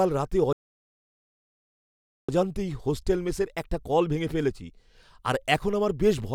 রাতে অজান্তেই হোস্টেল মেসের একটা কল ভেঙে ফেলেছি আর এখন আমার বেশ